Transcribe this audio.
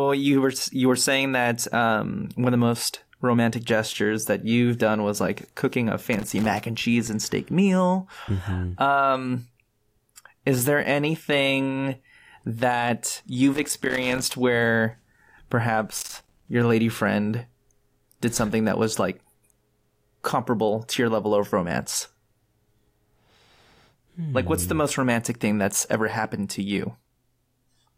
you were you were saying that um, one of the most romantic gestures that you've done was like cooking a fancy mac and cheese and steak meal. Mm-hmm. Um, is there anything that you've experienced where perhaps your lady friend did something that was like comparable to your level of romance? Hmm. Like, what's the hmm. most romantic thing that's ever happened to you?